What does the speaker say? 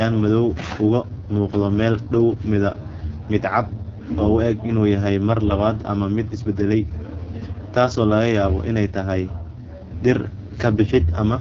kabaad oo u eg inuu is badale oo laga yaabo inaay tahay kabixid